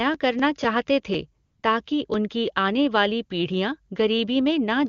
नया करना चाहते थे ताकि उनकी आने वाली पीढ़ियाँ गरीबी में ना